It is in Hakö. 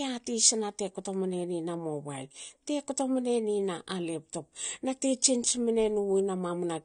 yati sne te kto mnenin a mobail te kto mnerin a laptop nate change mne nuin amaman